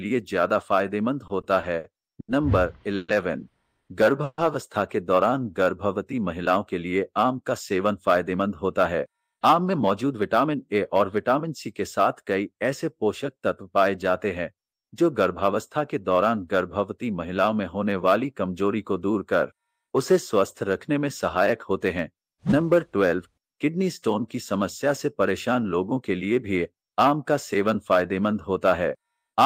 लिए ज्यादा फायदेमंद होता है नंबर इलेवन गर्भावस्था के दौरान गर्भवती महिलाओं के लिए आम का सेवन फायदेमंद होता है आम में मौजूद विटामिन ए और विटामिन सी के साथ कई ऐसे पोषक तत्व पाए जाते हैं जो गर्भावस्था के दौरान गर्भवती महिलाओं में होने वाली कमजोरी को दूर कर उसे स्वस्थ रखने में सहायक होते हैं नंबर ट्वेल्व किडनी स्टोन की समस्या से परेशान लोगों के लिए भी आम का सेवन फायदेमंद होता है